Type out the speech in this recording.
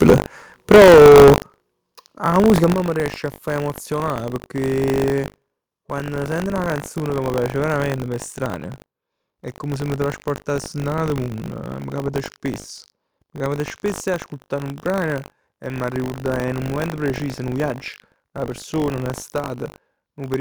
Però 'a musica a me m' riesce a fa emozionà pecchè quann sent 'na canzon ca m' piac verament m'estraneo. È come se m' trasportass dint 'a n'atu munn. M' capita spess. M' capita spess 'e ascolta nu bran e m'arricurdà dint 'a nu mument precis nu viagg. 'Na persona. N'estate. Nu